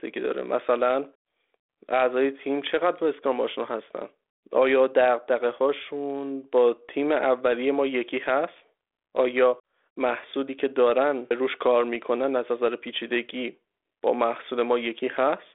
داره مثلا اعضای تیم چقدر با اسکرام آشنا هستن آیا دقدقه هاشون با تیم اولیه ما یکی هست؟ آیا محصولی که دارن روش کار میکنن از نظر پیچیدگی با محصول ما یکی هست؟